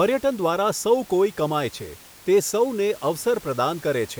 પર્યટન દ્વારા સૌ કોઈ કમાય છે, તે સૌને અવસર પ્રદાન કરે છે.